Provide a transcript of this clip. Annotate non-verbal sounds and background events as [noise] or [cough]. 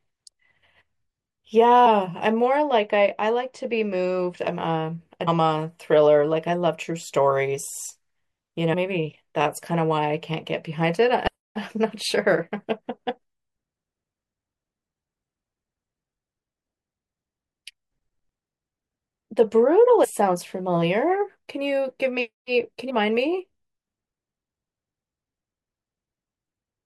yeah, I'm more like I I like to be moved. I'm a a drama thriller. Like I love true stories. you know, maybe that's kind of why I can't get behind it. I, [laughs] I'm not sure. [laughs] The Brutalist sounds familiar. Can you give me, can remind me?